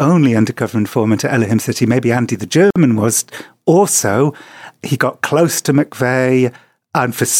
only undercover informant at Elohim City. Maybe Andy the German was also. He got close to McVeigh and for